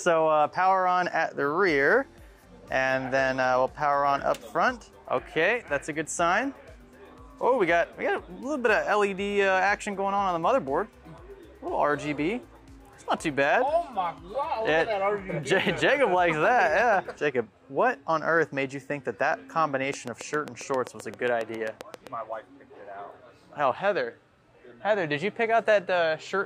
So uh, power on at the rear, and then uh, we'll power on up front. Okay, that's a good sign. Oh, we got we got a little bit of LED uh, action going on on the motherboard. A little RGB. It's not too bad. Oh my god, Jacob likes that, yeah. Jacob, what on earth made you think that that combination of shirt and shorts was a good idea? My wife picked it out. Oh, Heather. Heather, did you pick out that uh, shirt